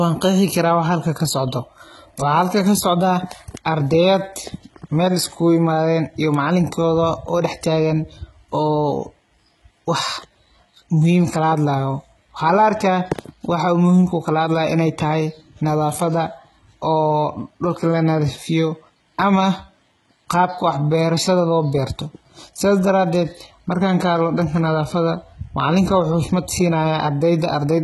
waan qeexi karaa wax halkan kasocdo waxaa meeshan kasocda ardeyad oo mel iskugu imaadeen oo macalinkooda oo dhax taagan oo wax muhiim kala hadlaayo waxa la arkaa waxa muiimka ah uu kala hadlaayo nadaafada oo dhulka la dhadiifiyo ama qaab wax beerashada loo beerto sidaa daraateed marka kahadlo dhanka nadaafada macalinka waxu xushmad siinaya ardeyda ardeydana